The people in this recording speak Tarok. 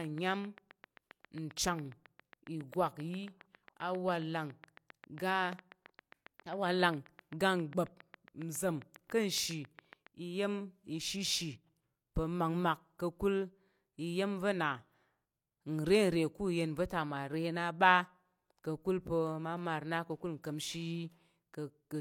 nyám nchang ìgwak yi, awalang aga awalang ga ngba̱p nza̱m ka̱ nshi iya̱m shishi pa̱ makmak ka̱kul iya̱m va na nrere ku yen və ta ma re na ɓa ka̱kul pa̱ ma mar na ka̱kul nka̱mshi yi